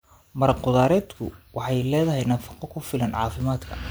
Maraq khudradeedku waxay leedahay nafaqo ku filan caafimaadka.